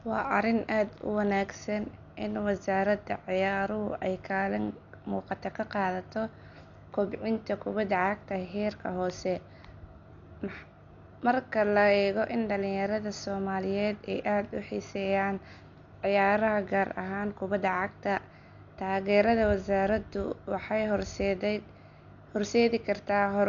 Waa arrin aad u wanaagsan in wasaaradda ciyaaruhu ay kaalin muuqata ka qaadato kobcinta kubadda cagta heerka hoose. Marka la eego in dhalinyarada Soomaaliyeed ay aad u xiiseynayaan ciyaaraha gaar ahaan kubadda cagta, taageerada wasaaraddu waxay horseedi kartaa